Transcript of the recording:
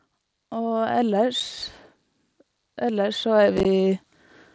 Og ellers ellers så er vi